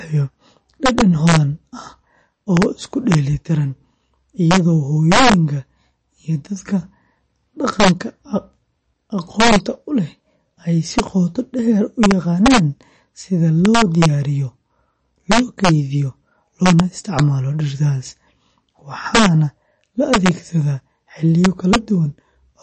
bixiyo dhadhan hodan ah oo isku dheelitiran, iyadoo hooyooyinka iyo dadka dhaqanka aqoonta u leh ay si qoto dheer u yaqaannaan sida loo diyaariyo, loo keydiyo, loona isticmaalo dhirtaas, waxaana la adeegsadaa xilliyo kala duwan